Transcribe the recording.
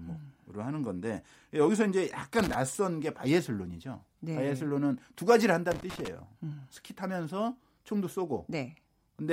종목으로 음. 하는 건데 여기서 이제 약간 낯선 게 바이애슬론이죠. 네. 바이애슬론은 두 가지를 한다는 뜻이에요. 음. 스키 타면서 총도 쏘고. 네. 근데